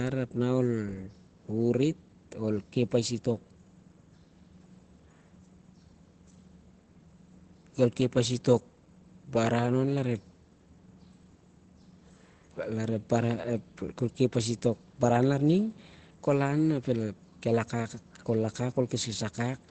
ap u sen- ol khep ais pas thok baran ap